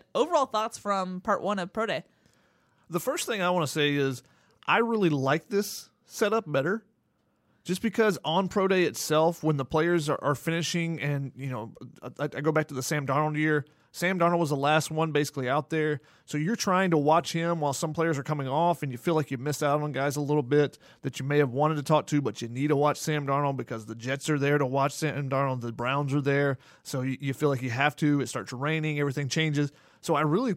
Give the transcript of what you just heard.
overall thoughts from part one of Pro Day the first thing I want to say is I really like this setup better. Just because on pro day itself, when the players are, are finishing, and you know, I, I, go back to the Sam Darnold year. Sam Darnold was the last one basically out there, so you're trying to watch him while some players are coming off, and you feel like you missed out on guys a little bit that you may have wanted to talk to, but you need to watch Sam Darnold because the Jets are there to watch Sam Darnold, the Browns are there, so you, you feel like you have to. It starts raining, everything changes. So I really